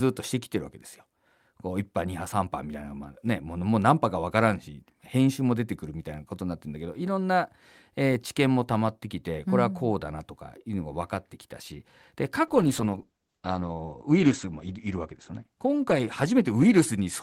ずっとしてきてるわけですよこう1波2波3波みたいな、まあね、もうもう何波か分からんし編集も出てくるみたいなことになってるんだけどいろんな、えー、知見もたまってきてこれはこうだなとかいうのが分かってきたし、で過去にそのあの、ウイルスもいるわけですよね。今回初めてウイルスに